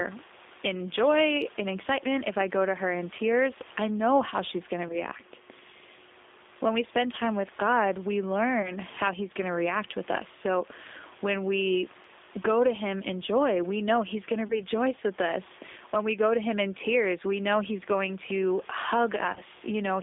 in joy, in excitement, if I go to her in tears, I know how she's going to react. When we spend time with God, we learn how he's going to react with us. So when we go to him in joy, we know he's going to rejoice with us. When we go to him in tears, we know he's going to hug us. You know,